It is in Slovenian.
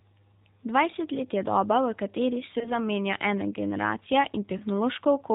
Dvajset let je doba, v kateri se zamenja ena generacija in tehnološko